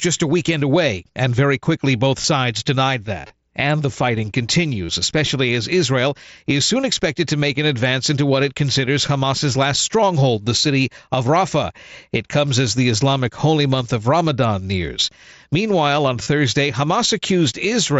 just a weekend away, and very quickly both sides denied that. And the fighting continues, especially as Israel is soon expected to make an advance into what it considers Hamas's last stronghold, the city of Rafah. It comes as the Islamic holy month of Ramadan nears. Meanwhile, on Thursday, Hamas accused Israel